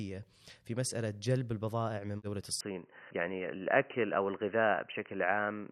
في مساله جلب البضائع من دوله الصين، يعني الاكل او الغذاء بشكل عام